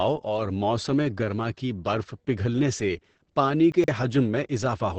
اور موسم گرما کی برف پگھلنے سے پانی کے حجم میں اضافہ